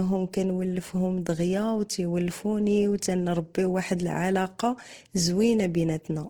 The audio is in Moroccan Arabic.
انهم كنولفهم دغيا كيولفوني و كنربيو واحد العلاقة زوينة بيناتنا